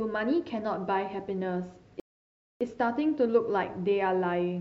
money cannot buy happiness is starting to look like they are lying